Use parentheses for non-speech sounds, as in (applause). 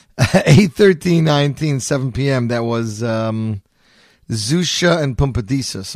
(laughs) 8 13 19 7 p.m that was um zusha and pumpadisa so